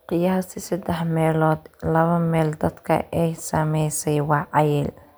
Qiyaastii saddex meelood laba meel dadka ay saamaysay waa cayil.